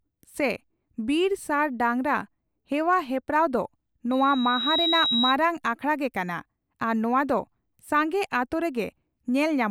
ᱥᱮ ᱵᱤᱨ ᱥᱟᱸᱴ ᱰᱟᱝᱨᱟ ᱦᱮᱣᱟ ᱦᱮᱯᱨᱟᱣ ᱫᱚ ᱱᱚᱣᱟ ᱢᱟᱦᱟ ᱨᱮᱱᱟᱜ ᱢᱟᱨᱟᱝ ᱟᱠᱷᱲᱟ ᱜᱮ ᱠᱟᱱᱟ ᱟᱨ ᱱᱚᱣᱟ ᱫᱚ ᱥᱟᱸᱜᱮ ᱟᱛᱳ ᱨᱮᱜᱮ ᱧᱮᱞᱧᱟᱢᱚᱜᱼᱟ